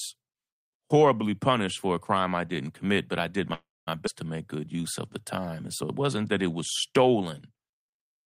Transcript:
horribly punished for a crime I didn't commit, but I did my best to make good use of the time. And so it wasn't that it was stolen.